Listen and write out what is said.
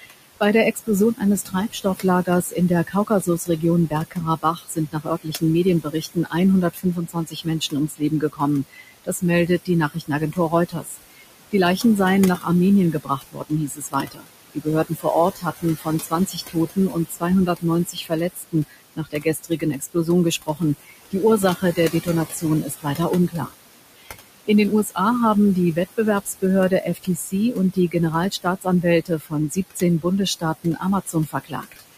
Bei der Explosion eines Treibstofflagers in der Kaukasusregion Bergkarabach sind nach örtlichen Medienberichten 125 Menschen ums Leben gekommen. Das meldet die Nachrichtenagentur Reuters. Die Leichen seien nach Armenien gebracht worden, hieß es weiter. Die Behörden vor Ort hatten von 20 Toten und 290 Verletzten nach der gestrigen Explosion gesprochen. Die Ursache der Detonation ist weiter unklar. In den USA haben die Wettbewerbsbehörde FTC und die Generalstaatsanwälte von 17 Bundesstaaten Amazon verklagt.